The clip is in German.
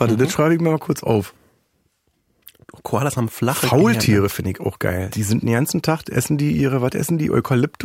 Warte, mhm. das schreibe ich mir mal kurz auf. Koalas haben flache Faultiere finde ich auch geil. Die sind den ganzen Tag essen die ihre was essen die